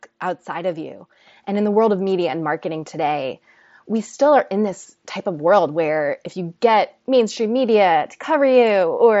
outside of you. And in the world of media and marketing today, we still are in this type of world where if you get mainstream media to cover you or,